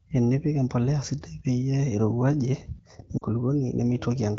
enepiki empolea sidai peyie eirowuajie enkulukuoni nemeitoki